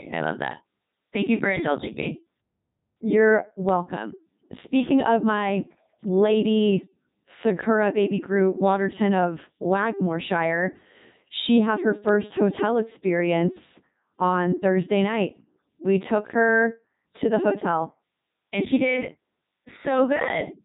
I love that. Thank you for indulging me. You're welcome. Speaking of my lady Sakura Baby Groot Waterton of Wagmoreshire, she had her first hotel experience on Thursday night. We took her to the hotel. And she did so good.